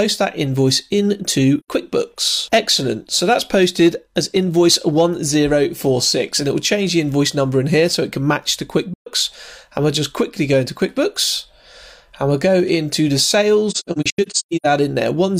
post that invoice into QuickBooks. Excellent. So that's posted as invoice 1046 and it will change the invoice number in here so it can match to QuickBooks. And we'll just quickly go into QuickBooks and we'll go into the sales and we should see that in there